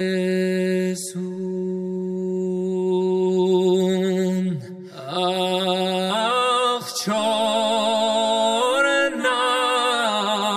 اخچار چار نه